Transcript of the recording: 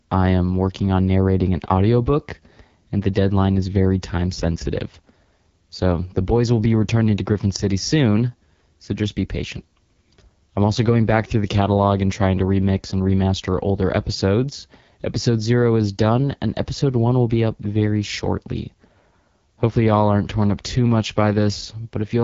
I am working on narrating an audiobook, and the deadline is very time sensitive. So the boys will be returning to Griffin City soon, so just be patient. I'm also going back through the catalog and trying to remix and remaster older episodes. Episode 0 is done, and episode 1 will be up very shortly. Hopefully, y'all aren't torn up too much by this, but if you